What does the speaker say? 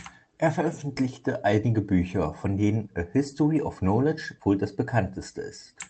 Er veröffentlichte einige Bücher, von denen "A History of Knowledge" wohl das bekannteste ist.